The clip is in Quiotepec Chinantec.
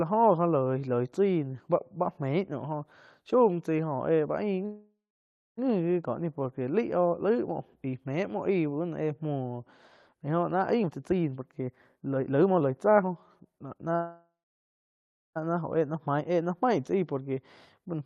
jó loi lá loi tsaih bá mein no joh shau muo tsai joh oh éh ba ain ngi ko noi por que lai oh laig muo gie me muoh aíh bú no éh muoh bai oh ná aim muoh chain por que laig muo la loi tsáh oh na-na-na o éh na main tsáh ain por que báh no